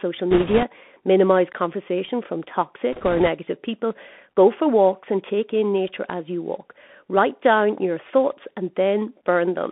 social media, minimize conversation from toxic or negative people, go for walks and take in nature as you walk. Write down your thoughts and then burn them.